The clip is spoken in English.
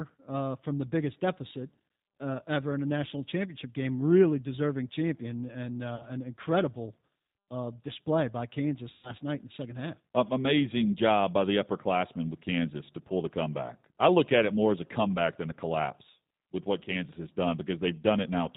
uh, from the biggest deficit uh, ever in a national championship game. Really deserving champion and uh, an incredible display by Kansas last night in the second half. amazing job by the upperclassmen with Kansas to pull the comeback. I look at it more as a comeback than a collapse with what Kansas has done because they've done it now